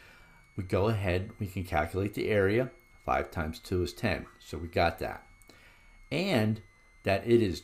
We go ahead, we can calculate the area. 5 times 2 is 10, so we got that. And that it is